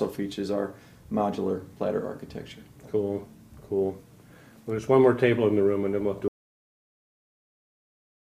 features our modular platter architecture. Cool, cool. Well, there's one more table in the room and then we'll do